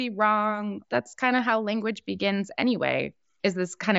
be wrong. That's kind of how language begins, anyway, is this kind